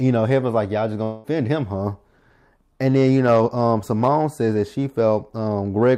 you know, Heaven's like, y'all just gonna defend him, huh? And then, you know, um, Simone says that she felt um, Greg